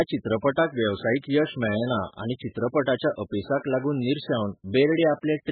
चित्रपटाक वेवसायीक यश मेळ्ळेंना आनी चित्रपटाच्या अपेसाक लागून निर्शेवन, बेर्डे आपले